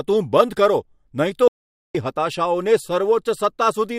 ખાતું બંધ કરો, નહીં તો મારી હતાશાઓને સર્વોચ્ચ સત્તા સુધી